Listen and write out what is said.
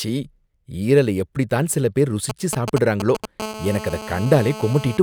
ச்சீ, ஈரல எப்படிதான் சில பேர் ருசிச்சு சாப்பிடறாங்களோ, எனக்கு அத கண்டாலே குமட்டிட்டு